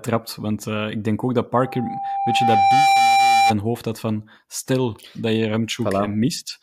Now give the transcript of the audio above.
trapt. Want eh, ik denk ook dat Parker een beetje dat doemscenario in zijn hoofd had van stel dat je Remchuk mist